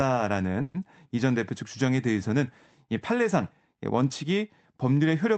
반한다라는 이전 대표 측 주장에 대해서는 이 판례상 원칙이 법률의 효력